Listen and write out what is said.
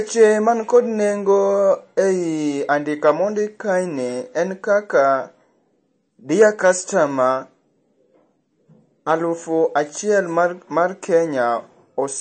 Weche man kod nengo ei andika mondik kaeni en kaka, dear customer, alufu achiel mar Kenya